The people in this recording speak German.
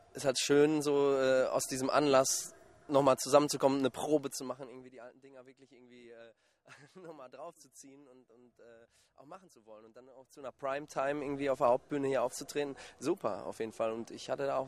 ist halt schön, so äh, aus diesem Anlass nochmal zusammenzukommen, eine Probe zu machen, irgendwie die alten Dinger wirklich irgendwie äh, nochmal draufzuziehen und, und äh, auch machen zu wollen und dann auch zu einer Primetime irgendwie auf der Hauptbühne hier aufzutreten. Super, auf jeden Fall. Und ich hatte da auch